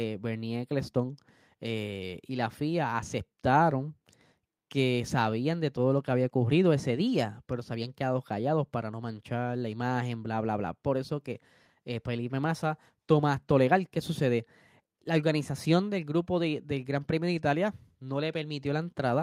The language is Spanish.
que Bernie Eccleston eh, y la FIA aceptaron que sabían de todo lo que había ocurrido ese día, pero se habían quedado callados para no manchar la imagen, bla, bla, bla. Por eso que eh, Felipe Massa toma acto legal. ¿Qué sucede? La organización del grupo del Gran Premio de Italia no le permitió la entrada.